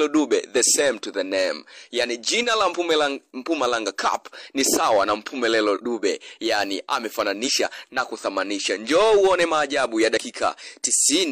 Dube, the same to the name. Yani jina la Mpumalanga, Mpumalanga Cup ni sawa na Mpumelelo Dube, yani amefananisha na kuthamanisha. Njoo uone maajabu ya dakika tisini